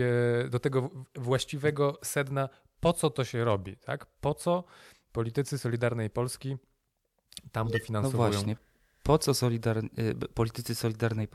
do tego właściwego sedna, po co to się robi, tak? Po co politycy Solidarnej Polski tam dofinansowują. No właśnie, po co solidar... Y, politycy Solidarnej